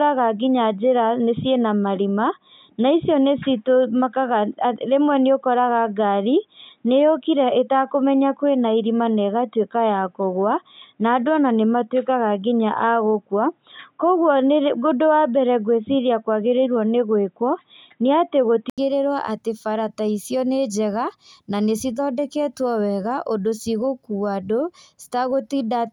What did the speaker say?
nginya njĩra nĩ ciĩna marima, na icio nĩci tũmĩkaga rĩmwe nĩũkoraga ngari, nĩyũkire ĩtekũmenya kwĩna irima negatwĩka ya kũgũa, na andũ ona nĩmatwĩka nginya a gũkua. Koguo nĩrĩ ũndũ wa mbere ngwĩciria kwagĩrĩirwo nĩ gwĩkwo, nĩ atĩ gũtigĩrĩrwo atĩ bara ta icio nĩ njega, na nĩcithondeketwo wega ũndũ cigũkua andũ, citagũtinda atĩ